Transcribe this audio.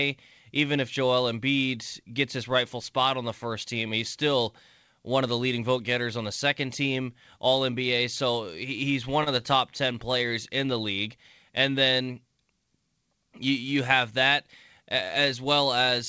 Even if Joel Embiid gets his rightful spot on the first team, he's still one of the leading vote getters on the second team, All NBA. So he's one of the top 10 players in the league. And then you, you have that as well as